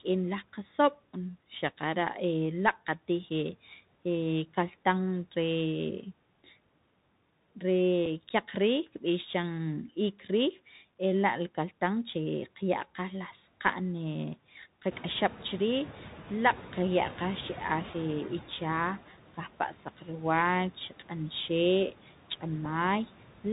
rik'in laj qasoob' xaqara' laaq' qatij kaltan re re kyaq riij kib'ix chiran iik riij, ela' li kaltan che qaya' qaj laj saqa'n qak'axab' chi riij laaq' qaya' qaj rixe'al ichaj kajpa' saqriwach, q'anxe' ch'amaay